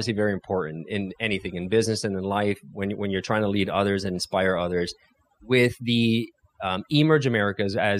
very important in anything in business and in life when, when you're trying to lead others and inspire others. With the um, eMerge Americas, as